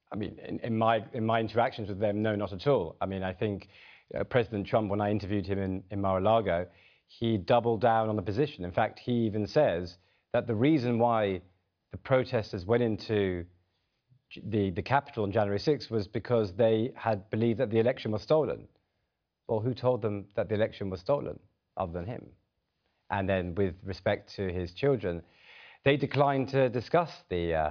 I mean, in, in my, in my interactions with them, no, not at all. I mean, I think uh, President Trump, when I interviewed him in, in Mar a Lago, he doubled down on the position. In fact, he even says that the reason why the protesters went into the, the Capitol on January 6th was because they had believed that the election was stolen. Well, who told them that the election was stolen other than him? And then, with respect to his children, they declined to discuss the, uh,